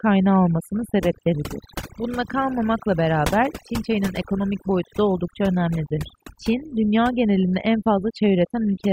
kaynağı olmasının sebepleridir. Bununla kalmamakla beraber Çin çayının ekonomik boyutu da oldukça önemlidir. Çin, dünya genelinde en fazla çay üreten ülkeler